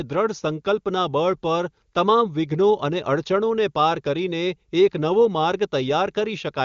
દૃઢ સંકલ્પના બળ પર તમામ વિઘ્નો અને અડચણોને પાર કરીને એક નવો માર્ગ તૈયાર કરી શકાય